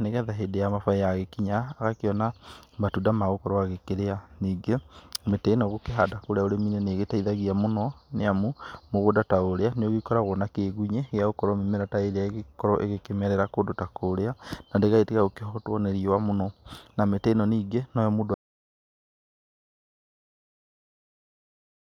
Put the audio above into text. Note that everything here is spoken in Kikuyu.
nĩgetha hĩndĩ ya mababaĩ yakinya agakĩona matunda magũkorwo magĩkĩrĩa ,ningĩ mĩtĩ ĩno gũkĩhanda nĩgĩteithagia mũno, nĩamu mũgũnda ta ũrĩa nĩũkoragwa na kĩgunyĩ yagũkorwo mĩmera ta ĩno ĩgĩkĩmetra kũndũ ta kũrĩa, na nĩgetha ĩtĩkahotuo nĩriũa mũno, na mĩtĩ ĩno ningĩ omũndũ ũtuĩke